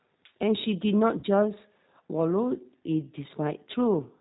and she did not just wallow in despite though